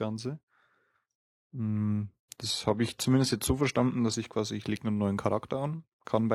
Ganze. Mm, das habe ich zumindest jetzt so verstanden, dass ich quasi, ich lege einen neuen Charakter an, kann bei